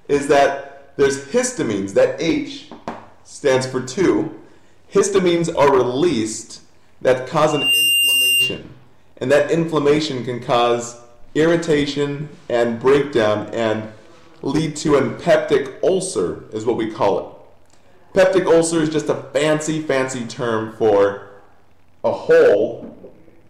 is that there's histamines. That H stands for 2. Histamines are released that cause an inflammation. And that inflammation can cause irritation and breakdown and lead to an peptic ulcer, is what we call it. Peptic ulcer is just a fancy, fancy term for a hole